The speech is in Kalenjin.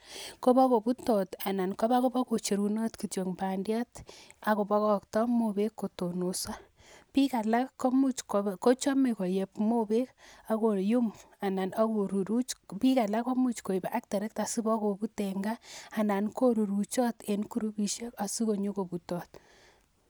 kopikoputot anan koba kobo kocherunot kityo badiat akobokokto mobek kotononso biik alak komuuch kochomei koyep mobek akoyum anan akeruruch biik alak komuuch koip ak terekta sibokoput eng' kaa anan koruruchit en kurupishek asikoyokoputot